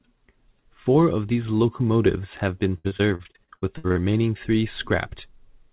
Four of these locomotives have been preserved, with the remaining three scrapped.